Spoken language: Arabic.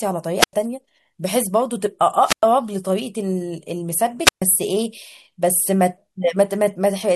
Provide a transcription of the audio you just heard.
على طريقه تانية بحيث برضو تبقى اقرب لطريقه ال- المسبك بس ايه بس ما ت- ما ت- ما, ت- ما تحرقلكيش